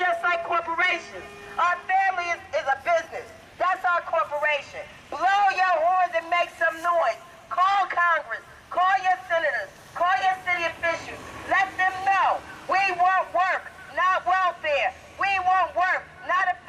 just like corporations. Our family is, is a business. That's our corporation. Blow your horns and make some noise. Call Congress. Call your senators.